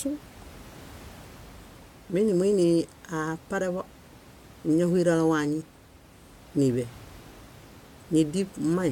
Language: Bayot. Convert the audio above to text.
minimuinii apareḃo, níñahuyelaro wañi níḃe, nídiṗ mmai